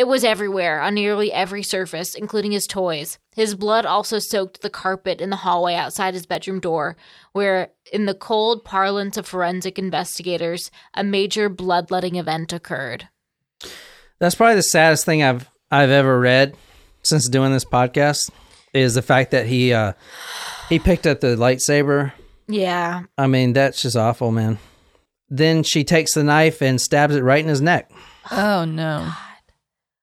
It was everywhere, on nearly every surface, including his toys. His blood also soaked the carpet in the hallway outside his bedroom door, where, in the cold parlance of forensic investigators, a major bloodletting event occurred. That's probably the saddest thing I've I've ever read since doing this podcast is the fact that he uh, he picked up the lightsaber. Yeah. I mean, that's just awful, man. Then she takes the knife and stabs it right in his neck. Oh no.